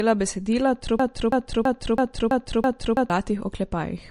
dela besedila tropičje oglatih oklepajih.